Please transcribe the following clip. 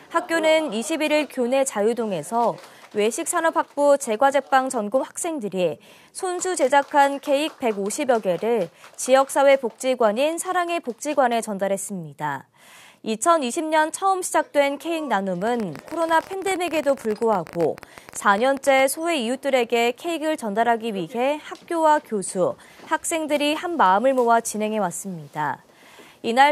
학교는 21일 교내 자유동에서 외식산업학부 제과제빵 전공 학생들이 손수 제작한 케이크 150여 개를 지역사회 복지관인 사랑의 복지관에 전달했습니다. 2020년 처음 시작된 케이크 나눔은 코로나 팬데믹에도 불구하고 4년째 소외 이웃들에게 케이크를 전달하기 위해 학교와 교수, 학생들이 한 마음을 모아 진행해 왔습니다. 이날